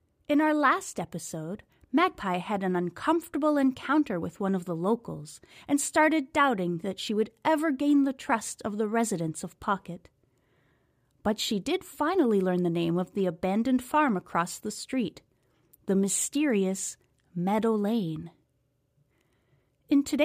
In our last episode, Magpie had an uncomfortable encounter with one of the locals and started doubting that she would ever gain the trust of the residents of Pocket. But she did finally learn the name of the abandoned farm across the street the mysterious Meadow Lane. In today's